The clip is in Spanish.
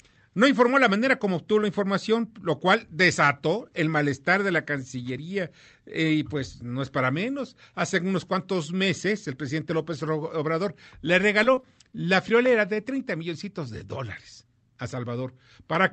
No informó la manera como obtuvo la información, lo cual desató el malestar de la Cancillería. Eh, y pues no es para menos. Hace unos cuantos meses el presidente López Obrador le regaló la friolera de 30 milloncitos de dólares a Salvador. ¿Para